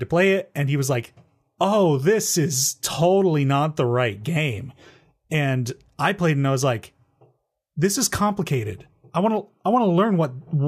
to play it and he was like, oh, this is totally not the right game. And I played and I was like, this is complicated. I want to I want to learn what